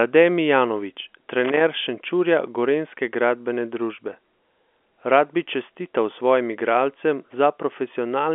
Rade Mijanović, trener Šenčurja Gorenjske gradbene družbe: "Rad bi čestital svojim igralcem za profesionalni